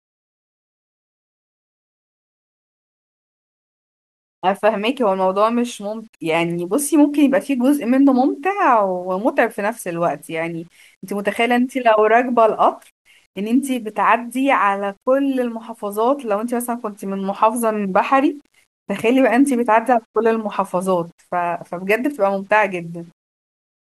افهمك هو الموضوع مش ممتع يعني بصي ممكن يبقى فيه جزء منه ممتع ومتعب في نفس الوقت يعني انتي متخيلة انتي لو راكبة القطر ان انتي بتعدي على كل المحافظات لو انتي مثلا كنتي من محافظة من بحري تخيلي بقى انتي بتعدي على كل المحافظات ف... فبجد بتبقى ممتعة جدا